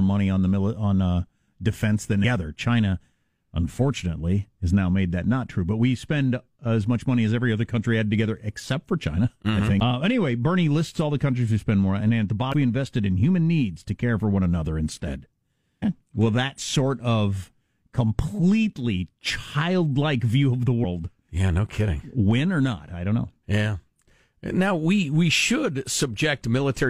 money on the mili- on uh, defense than together. China, unfortunately, has now made that not true. But we spend as much money as every other country added together, except for China. Mm-hmm. I think. Uh, anyway, Bernie lists all the countries who spend more, and at the bottom we invested in human needs to care for one another instead?" Okay. Well, that sort of completely childlike view of the world yeah, no kidding. Win or not, I don't know. Yeah. Now we we should subject military